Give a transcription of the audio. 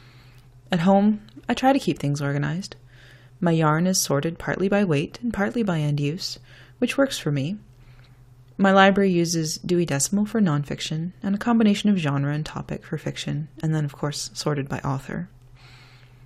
At home, I try to keep things organized. My yarn is sorted partly by weight and partly by end use, which works for me. My library uses Dewey Decimal for nonfiction and a combination of genre and topic for fiction, and then, of course, sorted by author.